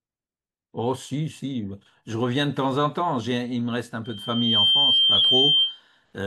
Oh, si, si. Je reviens de temps en temps. J'ai, il me reste un peu de famille en France, pas trop.